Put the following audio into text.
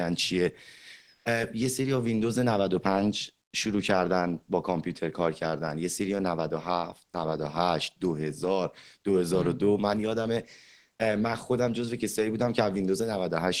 چیه یه سری ها ویندوز 95 شروع کردن با کامپیوتر کار کردن یه سری ها 97 98 2000 2002 من یادمه من خودم جزو کسایی بودم که از ویندوز 98